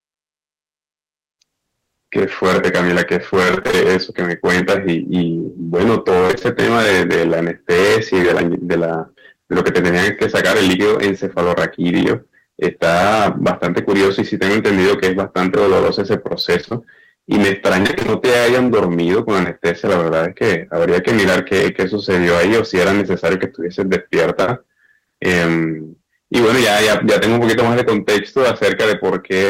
Qué fuerte, Camila, qué fuerte eso que me cuentas y, y, bueno, todo ese tema de, de la anestesia y de la, de la- de lo que te tenían que sacar el líquido encefalorraquídeo está bastante curioso y sí tengo entendido que es bastante doloroso ese proceso y me extraña que no te hayan dormido con anestesia, la verdad es que habría que mirar qué, qué sucedió ahí o si era necesario que estuvieses despierta Em, y bueno, ya, ya, ya tengo un poquito más de contexto acerca de por qué